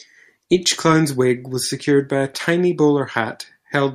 Each clown's wig was secured by a tiny bowler hat held